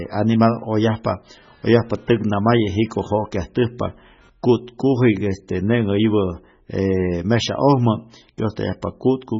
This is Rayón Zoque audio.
animata'p oyajpa oyajapa täknamaye jiko' jo'kyajtäjpa ku'tkuji'k este ne'nhäyupä e mesya'ojmä, kyojtayajpa ku'tku',